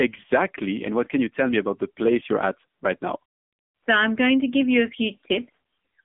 exactly, and what can you tell me about the place you're at right now? So, I'm going to give you a few tips.